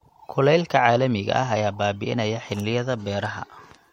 Kulaylka caalamiga ah ayaa baabi'inaya xilliyada beeraha.